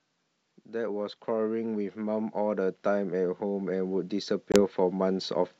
dad was quarrelling with mum all the time at home and would disappear from months